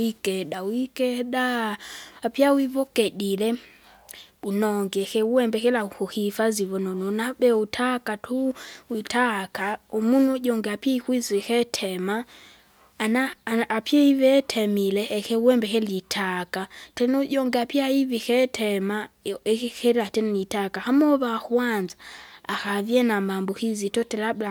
wikeda wikeda! Apia vivukedile bunongi, ikiwembe kira kukihifadhi vunonu nabea utaka tu, witaaka, umunu ujungi api ikwisa eketem, ana- anaapive temile ikiwembe ikelitaka, twenujungi apia iviketema eu- ikikilatini nitaka kama uvakwanza. Akavie namambukizi ituti labda,